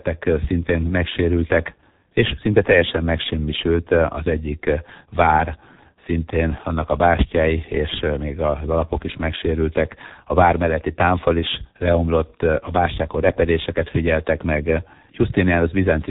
szintén megsérültek, és szinte teljesen megsemmisült az egyik vár, szintén annak a bástyái és még az alapok is megsérültek. A vár melletti támfal is leomlott, a bástyákon repedéseket figyeltek meg. Justinianus bizánci